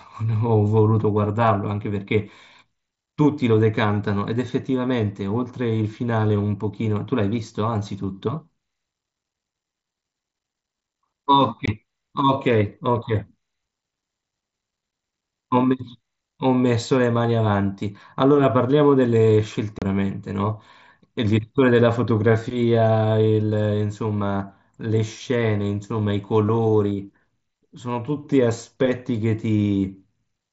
ho voluto guardarlo anche perché tutti lo decantano ed effettivamente oltre il finale un pochino, tu l'hai visto anzitutto? Ok, ok, ok. Ho messo, ho messo le mani avanti. Allora parliamo delle scelte sicuramente, no? Il direttore della fotografia, il- insomma, le scene, insomma, i colori, sono tutti aspetti che ti,